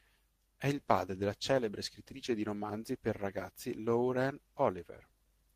È il padre della celebre scrittrice di romanzi per ragazzi Lauren Oliver.